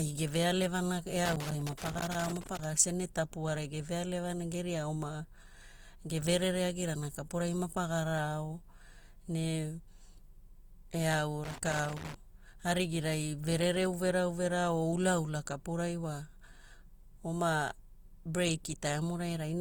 ai gevealevana eaurai mapagara ao mapaga sene tapuarai gevealevana geria oma geverereagirana kapurai mapagara ao. Ne eau rakau arigirai verere uverauvera o ulaula kapurai wa oma breiki taimurai era